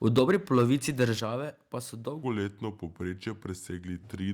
V dobri polovici države pa so dolgoletno povprečje presegli tri